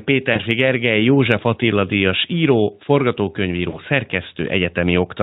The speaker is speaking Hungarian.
Péterfi Gergely, József Attila díjas író, forgatókönyvíró, szerkesztő, egyetemi